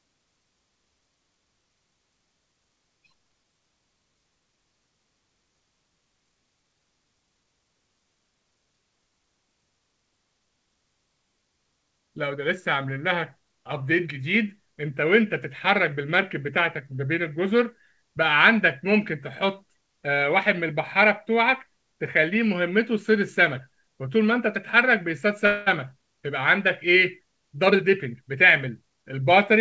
لو ده لسه عاملين لها ابديت جديد انت وانت بتتحرك بالمركب بتاعتك ما بين الجزر بقى عندك ممكن تحط آه، واحد من البحارة بتوعك تخليه مهمته صيد السمك وطول ما انت بتتحرك بيصطاد سمك يبقى عندك ايه دبل ديبنج بتعمل البارترنج